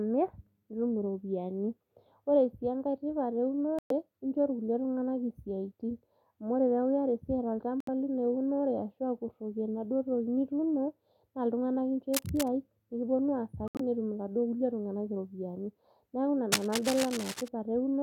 amir, nitum iropiyiani. Ore si enkae tipat eunore, incho irkulie tung'anak isiaitin. Amu ore peku iyata esiai tolchamba lino eunore, ashu akurroki enaduo toki nituuno, na iltung'anak incho esiai, pekiponu aasaki, netum iladuo kulie tung'anak iropiyiani. Neeku ina nanu adol enaa tipat eunore,